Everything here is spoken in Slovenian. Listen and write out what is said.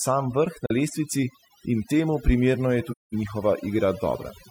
sam vrh lestvici in temu primerno je njihova igra dobra.